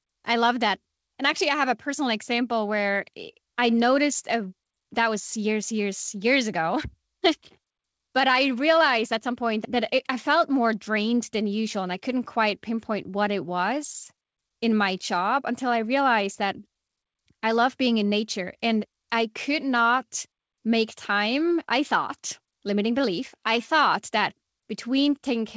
I love that. And actually, I have a personal example where I noticed a, that was years, years, years ago. but I realized at some point that it, I felt more drained than usual and I couldn't quite pinpoint what it was in my job until I realized that I love being in nature and I could not make time. I thought, limiting belief, I thought that between taking